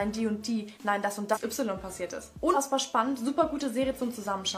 die und die, nein, das und XY passiert ist? Unfassbar spannend, super gute Serie zum Zusammenschauen.